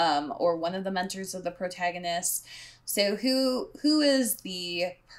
um, or one of the mentors of the protagonist so who who is the